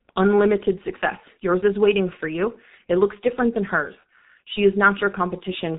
unlimited success. Yours is waiting for you. It looks different than hers. She is not your competition